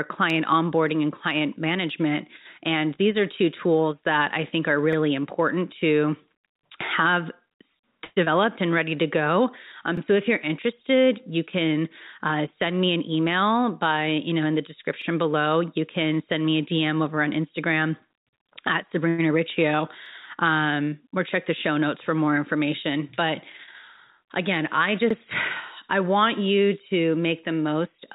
client onboarding and client management. And these are two tools that I think are really important to have developed and ready to go. Um, so if you're interested, you can uh, send me an email by, you know, in the description below. You can send me a DM over on Instagram at Sabrina Riccio um, or check the show notes for more information. But again, I just, I want you to make the most